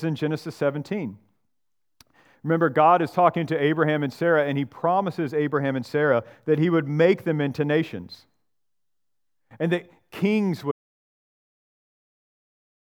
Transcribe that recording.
in Genesis 17. Remember, God is talking to Abraham and Sarah, and he promises Abraham and Sarah that he would make them into nations and that kings would